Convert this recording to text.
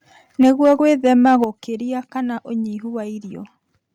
nĩguo gwĩthema gũkĩria kana ũnyihu wa irio.